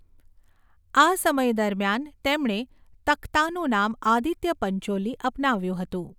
આ સમય દરમિયાન તેમણે તખ્તાનું નામ આદિત્ય પંચોલી અપનાવ્યું હતું.